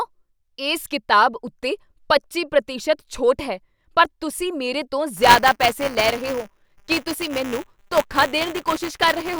ਇਸ ਕਿਤਾਬ ਉੱਤੇ ਪੱਚੀ ਪ੍ਰਤੀਸ਼ਤ ਦੀ ਛੋਟ ਹੈ ਪਰ ਤੁਸੀਂ ਮੇਰੇ ਤੋਂ ਜ਼ਿਆਦਾ ਪੈਸੇ ਲੈ ਰਹੇ ਹੋ ਕੀ ਤੁਸੀਂ ਮੈਨੂੰ ਧੋਖਾ ਦੇਣ ਦੀ ਕੋਸ਼ਿਸ਼ ਕਰ ਰਹੇ